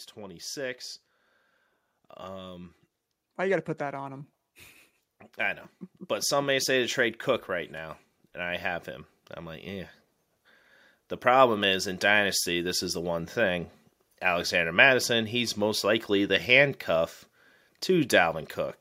26. Um, Why you got to put that on him? I know, but some may say to trade Cook right now, and I have him. I'm like, yeah. The problem is in Dynasty, this is the one thing. Alexander Mattison, he's most likely the handcuff to Dalvin Cook.